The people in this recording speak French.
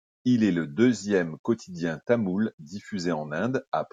Il est le deuxième quotidien tamoul diffusé en Inde après